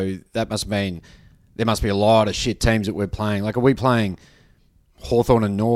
that must mean there must be a lot of shit teams that we're playing. Like, are we playing Hawthorn and North